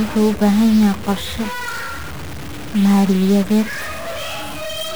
wuxuu u baahan yahay qorshe maaliyadeed.